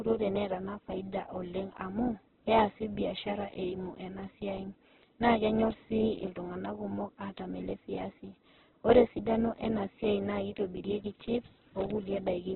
neeta enafaida oleng amu keasi biashara eimu enasiai naa kenyor sii iltunganak kumok atam eleviasi. Ore esidano enasiai naa kitobirieki chips okulie daiki